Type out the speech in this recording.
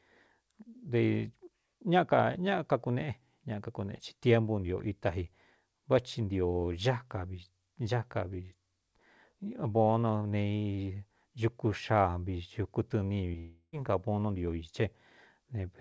de ñáa ka ña kakuneꞌe ñaꞌa kakuneꞌe i tiempu ntio itá i vá thi ntio ákav á kavibonu ne i ñuku xaa vi xuku tɨɨnivi nga bonu ntio īcé ne